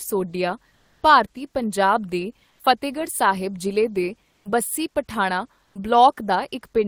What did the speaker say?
ਸੋਢੀਆਂ ਭਾਰਤੀ ਪੰਜਾਬ ਦੇ ਫ਼ਤਹਿਗੜ੍ਹ ਸਾਹਿਬ ਜ਼ਿਲ੍ਹੇ ਦੇ ਬੱਸੀ ਪਠਾਣਾਂ ਬਲਾਕ ਦਾ ਇੱਕ ਪਿੰਡ